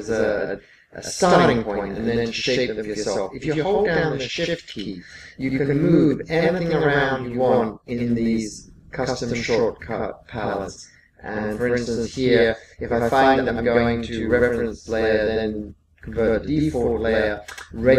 a, a, a starting point and then to shape them for yourself. If you hold down the shift key, you can move anything around you want in these custom shortcut palettes. And for instance here, if I find that I'm going to reference layer, then convert to default layer regularly,